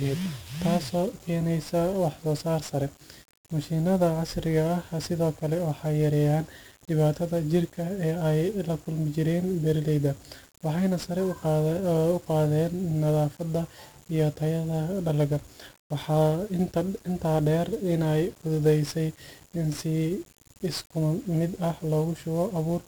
tas oo keneysa wax sosar sare mashinaada casriga ah waxee sithokale keneyan diwataada jirka ee lakulmi jiren beera leyda nadhafaada iyo dalaga,